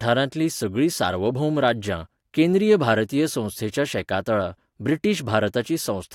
वाठारांतलीं सगळीं सार्वभौम राज्यां, केंद्रीय भारतीय संस्थेच्या शेकातळा, ब्रिटीश भारताचीं संस्थानां